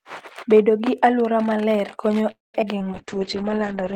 Bedo gi alwora maler konyo e geng'o tuoche ma landore